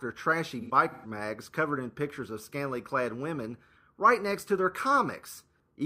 their trashy biker mags covered in pictures of scantily clad women right next to their comics